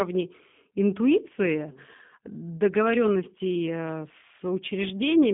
уровне интуиции, угу договоренностей э, с учреждениями,